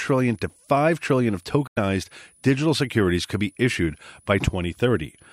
trillion to 5 trillion of tokenized digital securities could be issued by 2030.